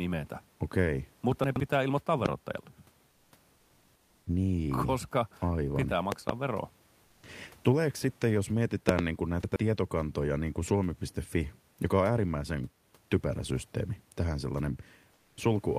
nimetä. Okei. Okay. Mutta ne pitää ilmoittaa verottajalle. Niin. Koska aivan. pitää maksaa veroa. Tuleeko sitten, jos mietitään niin kuin näitä tietokantoja, niin kuin suomi.fi, joka on äärimmäisen typerä systeemi, tähän sellainen sulku